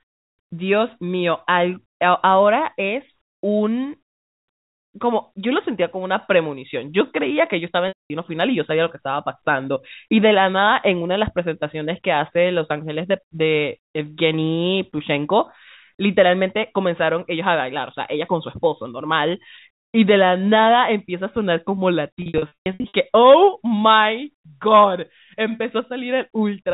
Dios mío, al- a- ahora es un como, yo lo sentía como una premonición. Yo creía que yo estaba en destino final y yo sabía lo que estaba pasando. Y de la nada, en una de las presentaciones que hace Los Ángeles de, de Evgeny Plushenko, literalmente comenzaron ellos a bailar, o sea, ella con su esposo, normal, y de la nada empieza a sonar como latidos, y es que, oh my god, empezó a salir el